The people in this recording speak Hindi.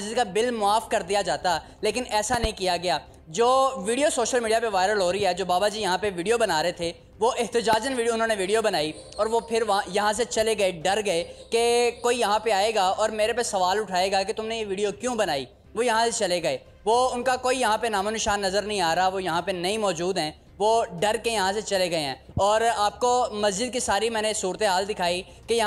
का बिल माफ़ कर दिया जाता लेकिन ऐसा नहीं किया गया जो वीडियो सोशल मीडिया पे वायरल हो रही है जो बाबा जी यहाँ पे वीडियो बना रहे थे वो एहतजाजन वीडियो उन्होंने वीडियो बनाई और वो फिर वहाँ यहाँ से चले गए डर गए कि कोई यहाँ पे आएगा और मेरे पे सवाल उठाएगा कि तुमने ये वीडियो क्यों बनाई वो यहाँ से चले गए वो उनका कोई यहाँ पे नामो नज़र नहीं आ रहा वो यहाँ पे नहीं मौजूद हैं वो डर के यहाँ से चले गए हैं और आपको मस्जिद की सारी मैंने सूरत हाल दिखाई कि यहाँ